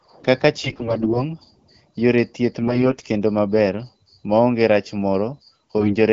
Kaka chik maduong, yore thieth mayot kendo maber (maonge rach moro) owinjore